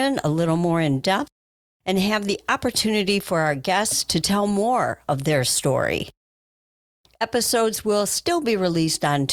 a little more in depth and have the opportunity for our guests to tell more of their story. Episodes will still be released on